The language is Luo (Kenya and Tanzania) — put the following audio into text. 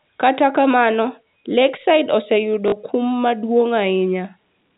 Kata kamano, Lakeside oseyudo kum maduong' ahinya